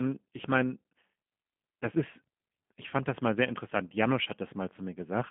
dann, ich meine, das ist ich fand das mal sehr interessant. Janusz hat das mal zu mir gesagt,